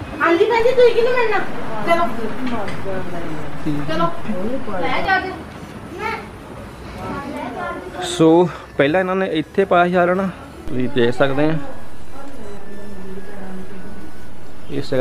ਹਾਂਜੀ ਹਾਂਜੀ ਤੁਸੀਂ ਕਿਹਨੂੰ ਮਿਲਣਾ ਚਲੋ ਚਲੋ ਲੈ ਜਾ ਕੇ ਸੋ ਪਹਿਲਾਂ ਇਹਨਾਂ ਨੇ ਇੱਥੇ ਪਾਇਆ ਸੀ ਹਾਰਨ ਤੁਸੀਂ ਦੇਖ ਸਕਦੇ ਆ ਇਸ ਜਗ੍ਹਾ